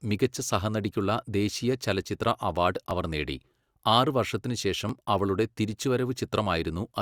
മികച്ച സഹനടിക്കുള്ള ദേശീയ ചലച്ചിത്ര അവാർഡ് അവർ നേടി, ആറ് വർഷത്തിന് ശേഷം അവളുടെ തിരിച്ചുവരവ് ചിത്രമായിരുന്നു